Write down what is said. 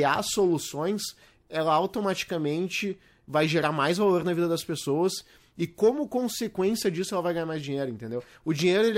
soluções, ela automaticamente vai gerar mais valor na vida das pessoas e como consequência disso ela vai ganhar mais dinheiro, entendeu? O dinheiro ele